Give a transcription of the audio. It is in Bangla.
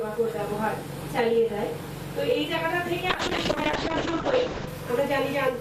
টোবাকোর ব্যবহার চালিয়ে দেয় তো এই জায়গাটা থেকে আসলে সরে আসার জন্যই আমরা জানি যে